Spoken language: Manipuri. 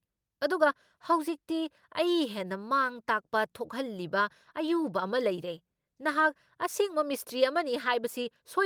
ꯑꯗꯨꯒ ꯍꯧꯖꯤꯛꯇꯤ ꯑꯩ ꯍꯦꯟꯅ ꯃꯥꯡ ꯇꯥꯛꯄ ꯊꯣꯛꯍꯜꯂꯤꯕ ꯑꯌꯨꯕ ꯑꯃ ꯂꯩꯔꯦ, ꯅꯍꯥꯛ ꯑꯁꯦꯡꯕ ꯃꯤꯁꯇ꯭ꯔꯤ ꯑꯃꯅꯤ ꯍꯥꯏꯕꯁꯤ